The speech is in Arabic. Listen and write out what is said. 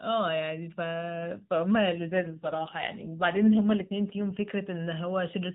اه يعني ف... فهما لذاذ الصراحة يعني وبعدين هما الاتنين فيهم فكرة ان هو شلة